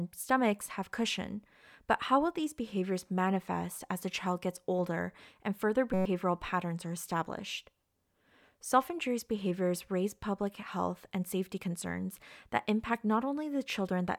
stomachs have cushion, but how will these behaviors manifest as the child gets older and further behavioral patterns are established? Self injurious behaviors raise public health and safety concerns that impact not only the children that